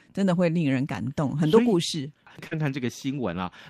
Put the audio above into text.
真的会令人感动，很多故事。看看这个新闻啊，